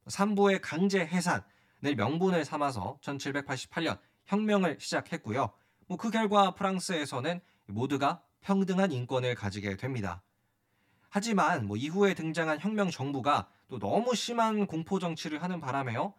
산부의 뭐 강제 해산을 명분을 삼아서 1788년 혁명을 시작했고요. 뭐 그 결과 프랑스에서는 모두가 평등한 인권을 가지게 됩니다. 하지만 뭐 이후에 등장한 혁명 정부가 또 너무 심한 공포 정치를 하는 바람에요.